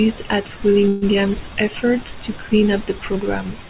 at Willingham's effort to clean up the program.